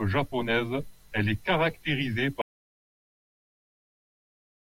japonaises, elle est caractérisée par